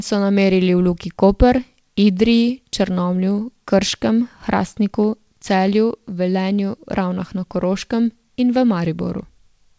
so namerili v Luki Koper, Idriji, Črnomlju, Krškem, Hrastniku, Celju, Velenju, Ravnah na Koroškem in v Mariboru.